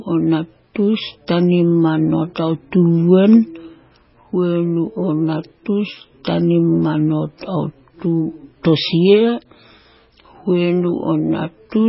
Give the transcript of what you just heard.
o natus tanim manot ao tuwen, huenu o natus tanim o manot ao tosia, huenu o natus